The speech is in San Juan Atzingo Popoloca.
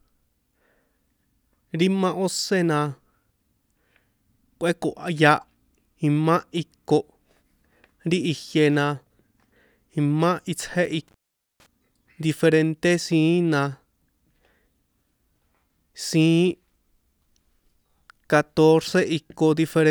ri imá ósé na kꞌuékohya imá iko ri ijie na imá itsjé diferente siín na siín catorce iko